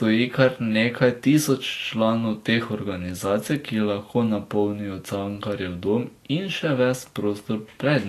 stoji kar nekaj tisoč članov teh organizacij, ki lahko napolnijo Cankarjev dom in še ves prostor pred